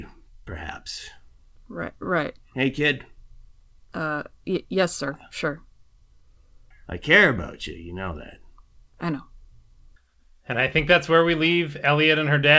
perhaps. Right. Right. Hey, kid. Uh, y- yes, sir. Sure. I care about you. You know that. I know. And I think that's where we leave Elliot and her dad